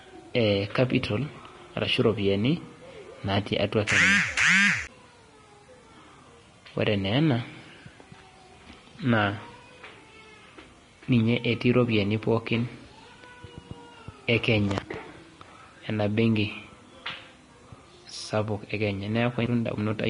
atua kenya ore naa ena naa ninye etii iropiyiani pokin ekenya neeku ina indamunot